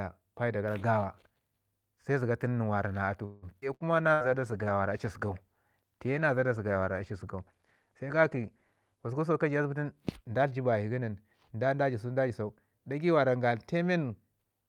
paida gara gawa se zəga tun nən wara aci ma atu tiye kuma na zəda zəgaya wara a ci, ti ye na zaɗa zəgaya wara a ci zəgau. Se ka ki gusku so ka ji asbitin da tliɗi bazhi ka nin da ji sau da ji sau. Dagai wara galte men